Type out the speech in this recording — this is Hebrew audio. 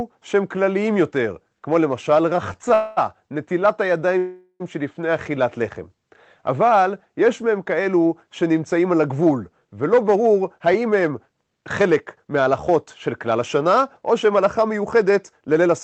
שהם כלליים יותר, כמו למשל רחצה, נטילת הידיים שלפני אכילת לחם. אבל יש מהם כאלו שנמצאים על הגבול, ולא ברור האם הם חלק מההלכות של כלל השנה, או שהם הלכה מיוחדת לליל